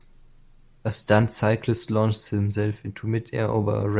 A stunt cyclist launches himself into midair over a